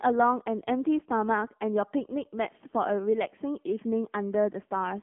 along an empty stomach and your picnic mats for a relaxing evening under the stars